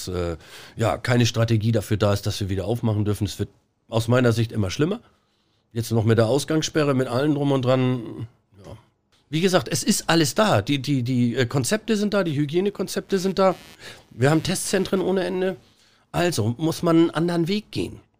äh, ja keine Strategie dafür da ist, dass wir wieder aufmachen dürfen. Es wird aus meiner Sicht immer schlimmer. Jetzt noch mit der Ausgangssperre, mit allen drum und dran. Ja. Wie gesagt, es ist alles da. Die, die, die äh, Konzepte sind da, die Hygienekonzepte sind da. Wir haben Testzentren ohne Ende. Also muss man einen anderen Weg gehen.